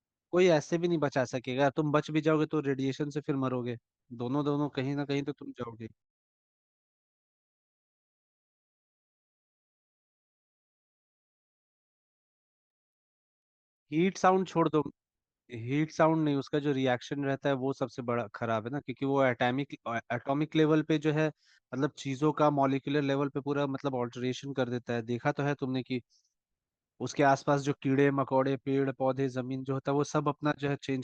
कोई ऐसे भी नहीं बचा सकेगा तुम बच भी जाओगे तो रेडिएशन से फिर मरोगे दोनों दोनों कहीं ना कहीं तो तुम जाओगे हीट साउंड छोड़ दो हीट साउंड नहीं उसका जो रिएक्शन रहता है वो सबसे बड़ा खराब है ना क्योंकि वो एटॉमिक एटॉमिक लेवल पे जो है मतलब चीजों का मॉलिक्यूलर लेवल पे पूरा मतलब ऑल्टरेशन कर देता है देखा तो है तुमने कि उसके आसपास जो कीड़े मकोड़े पेड़ पौधे जमीन जो होता है वो सब अपना जो है चेंज